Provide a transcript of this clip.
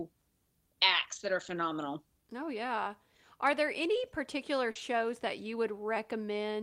acts that are phenomenal. Oh yeah. Are there any particular shows that you would recommend